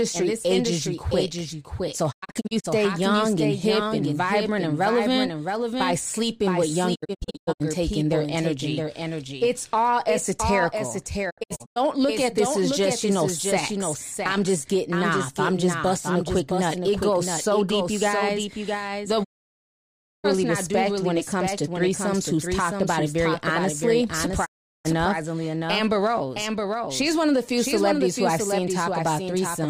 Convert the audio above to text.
And this industry ages you quick. So, how can you stay young and hip and vibrant and relevant? By sleeping with younger people and taking their energy. It's all esoterical. It's don't look at this as just, you know, sex. I'm just getting off. I'm just busting a quick nut. It goes so deep, you guys. The really respect when it comes to threesomes who's talked about it very honestly, surprisingly enough, Amber Rose. She's one of the few celebrities who I've seen talk about threesomes